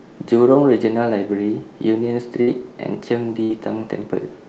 Jurong Regional Library Union Street and Qing De Tang Temple